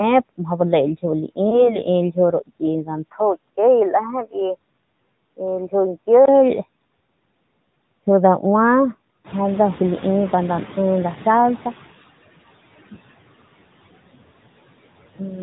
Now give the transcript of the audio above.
nep mjau bale ljiu lai ru ki dantju kiy lejep ljiu nkijily ljiu daua meje nduk lai pa nda ne nda salsa